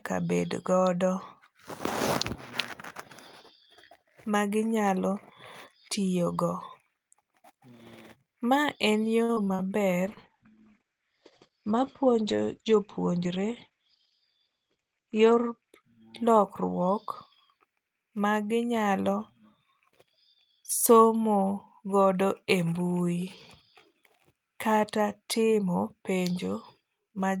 nyaka bed godo ma ginyalo tiyo go. Ma en yo maber mapuonjo jopuonjre yor lokruok maginyalo somo godo e mbui kata timo penjo ma